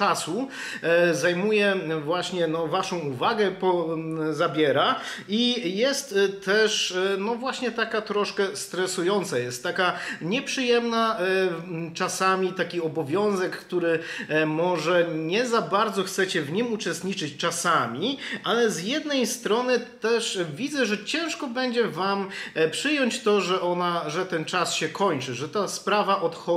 czasu, e, zajmuje właśnie, no, waszą uwagę po, zabiera i jest też też e, no właśnie taka troszkę stresująca, jest taka nieprzyjemna e, czasami taki obowiązek, który e, może nie za bardzo chcecie w nim uczestniczyć czasami, ale z jednej strony też widzę, że ciężko będzie wam przyjąć to, że ona, że ten czas się kończy, że ta sprawa odchodzi,